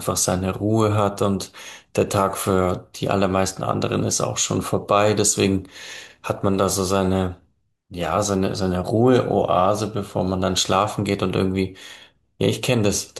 einfach seine Ruhe hat und der Tag für die allermeisten anderen ist auch schon vorbei. Deswegen hat man da so seine, ja, seine, seine Ruheoase, bevor man dann schlafen geht und irgendwie, ja, ich kenne das,